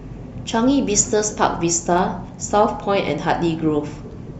Changi Business Park Vista Southpoint and Hartley Grove